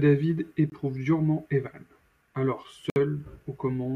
à vide éprouve durement Evan, alors seul aux commandes